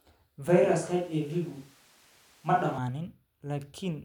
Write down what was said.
"Fayraska HIV-gu ma dhammaan - laakiin waanu la qabsannay."